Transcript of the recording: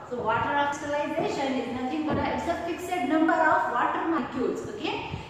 So water of crystallization is nothing but it's a fixed number of water molecules. Okay,